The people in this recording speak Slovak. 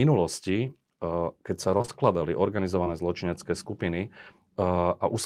minulosti, eh, keď sa rozkladali organizované zločinecké skupiny eh, a